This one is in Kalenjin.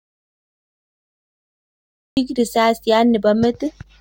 risasit nebo metit